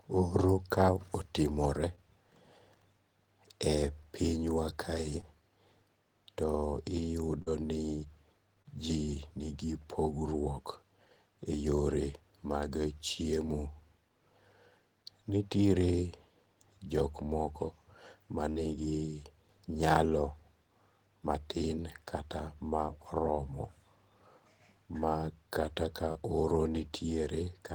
Oro ka otimore e pinywa kae, to iyudo ni ji nigi pogruok e yore mag chiemo, nitiere jok moko manigi nyalo matin kata ma oromo ma kata ka oro nitiere